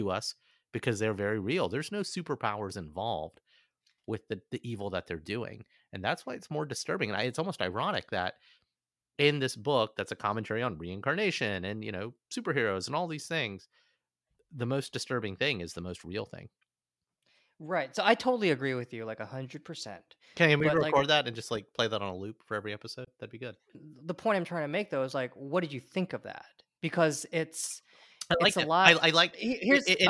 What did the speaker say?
to us because they're very real. There's no superpowers involved with the, the evil that they're doing. And that's why it's more disturbing. And I, it's almost ironic that in this book that's a commentary on reincarnation and you know superheroes and all these things the most disturbing thing is the most real thing right so i totally agree with you like 100% can we but record like, that and just like play that on a loop for every episode that'd be good the point i'm trying to make though is like what did you think of that because it's I like it's a lot i, I like here's it, it